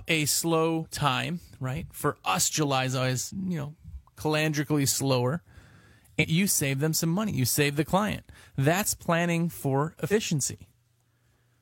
a slow time, right? For us, July's always, you know, calendrically slower. And you save them some money. You save the client. That's planning for efficiency.